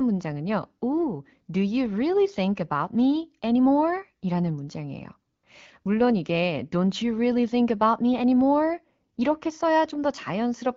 문장은요. 우 Do you really think about me anymore? 이라는 문장이에요. 물론 이게 Don't you really think about me anymore? 이렇게 써야 좀 더 자연스럽게